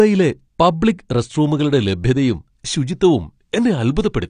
മുംബൈയിലെ പബ്ലിക്ക് റെസ്റ്റ്റൂമുകളുടെ ലഭ്യതയും, ശുചിത്വവും എന്നെ അത്ഭുതപ്പെടുത്തി.